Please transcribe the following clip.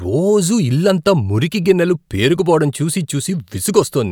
రోజూ ఇల్లంతా మురికి గిన్నెలు పేరుకుపోవడం చూసి చూసి విసుగొస్తోంది.